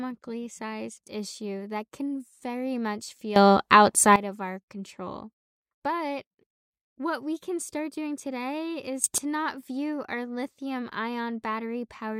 sized issue that can very much feel outside of our control. But what we can start doing today is to not view our lithium ion battery powered